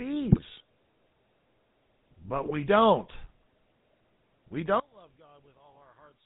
ease. But we don't. We don't love God with all our heart,